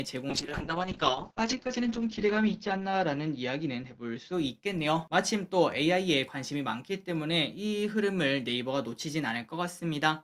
재공시를 한다고 하니까 아직까지는 좀 기대감이 있지 않나라는 이야기는 해볼 수 있겠네요. 마침 또 AI에 관심이 많기 때문에 이 흐름을 네이버가 놓치진 않을 것 같습니다.